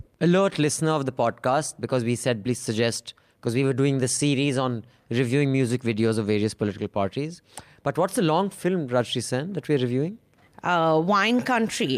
alert listener of the podcast because we said please suggest because we were doing the series on reviewing music videos of various political parties. But what's the long film, Rajyasree Sen, that we're reviewing? Uh, Wine Country